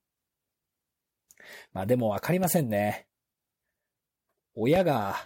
まあでもわかりませんね。親が